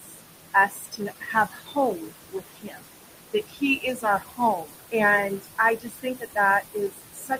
us to have home with him that He is our home. And I just think that that is such a